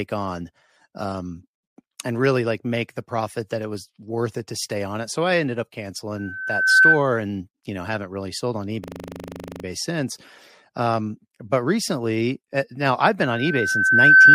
on um, and really like make the profit that it was worth it to stay on it so i ended up canceling that store and you know haven't really sold on ebay since um, but recently eh, now i've been on ebay since 1999